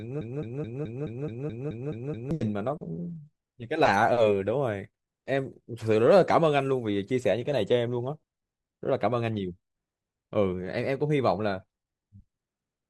nhìn mà nó cũng nhiều cái lạ ừ đúng rồi em thực sự rất là cảm ơn anh luôn vì chia sẻ những cái này cho em luôn á rất là cảm ơn anh nhiều ừ em em cũng hy vọng là